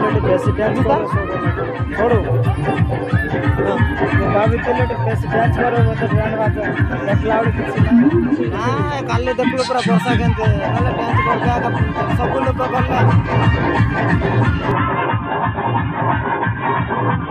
पैसे डांस था छोड़ो भागे किलोट पैसे डांस करो मतलब डांस बात है क्लाउड किसी ना କାଲି ଦେଖିଲୁ ପୁରା ବର୍ଷା କେମିତି ହେଲେ ଡ୍ୟାନ୍ସ କରିକି ଆଗ ସବୁ ଲୋକ ଗଲେ